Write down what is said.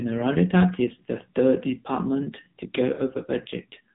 Generalitat is the third department to go over budget,